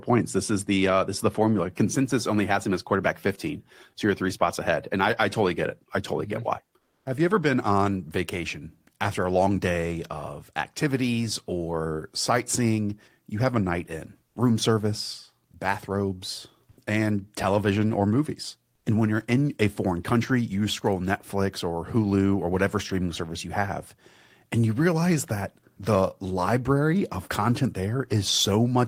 points. This is the uh, this is the formula. Consensus only has him as quarterback 15, so you're three spots ahead. And I, I totally get it. I totally get mm-hmm. why. Have you ever been on vacation after a long day of activities or sightseeing? You have a night in, room service, bathrobes, and television or movies. And when you're in a foreign country, you scroll Netflix or Hulu or whatever streaming service you have, and you realize that the library of content there is so much